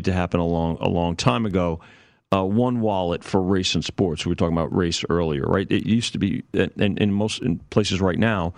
to happen a long a long time ago. Uh, one wallet for race and sports. We were talking about race earlier, right? It used to be, and in most in places right now,